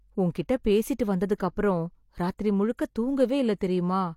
உன்கிட்ட பேசிட்டு வந்ததுக்கப்றம் ராத்திரி முழுக்க தூங்கவே இல்ல தெரியுமா...